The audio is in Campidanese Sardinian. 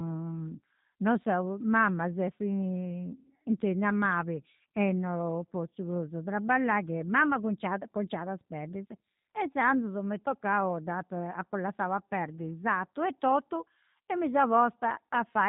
non seu, mama s'est intendia mali e non at potziu prus traballai, che mama conciat conciat is peddis. E inzandus m'est tocau, datu apu lassau a perdi sartu e totu, e mi seu posta a fai,